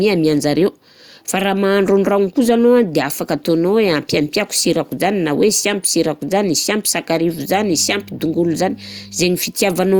mi amenjareo fa raha mahandro an-dragno kosa aloha an de afaka ataonao ein ampiampiako sirako zany na hoe sy ampy sirako zany, sy ampy sakarivo zany, sy ampy tongolo zany, zaigny fitiavanao